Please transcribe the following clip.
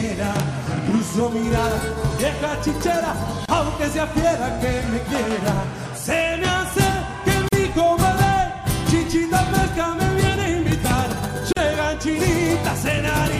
cruzo mirada, vieja chichera, aunque sea fiera que me quiera. Se me hace que mi comadre, chichita fresca me viene a invitar. Llegan chinitas harinado,